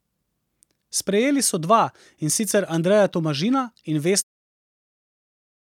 Sprejeli so dva, in sicer Andreja Tomažina in Vesno Radovanović.